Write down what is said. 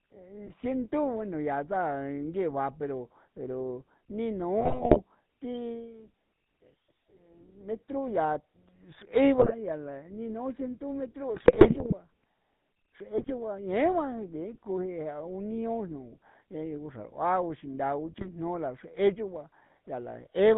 sinthue nu yaa chaa ngigua pero pero ni nu thi metru yaa x'i ba yaa la ninu centometru xree yugua xree yugua ñegua yeku jea uni jnu xra'ua kuxindaa kuxijno laxree yugua ya la eba